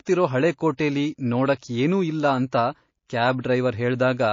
ಹೋಗ್ತಿರೋ ಹಳೆ ಕೋಟೆಲಿ ನೋಡಕ್ ಏನೂ ಇಲ್ಲ ಅಂತ ಕ್ಯಾಬ್ ಡ್ರೈವರ್ ಹೇಳ್ದಾಗ